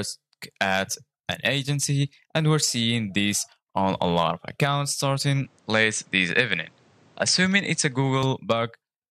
at an agency and we're seeing this on a lot of accounts starting late this evening. Assuming it's a Google bug